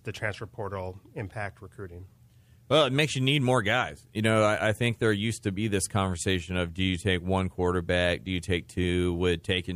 the transfer portal impact recruiting? Well, it makes you need more guys. You know, I, I, think there used to be this conversation of do you take one quarterback? Do you take two? Would taking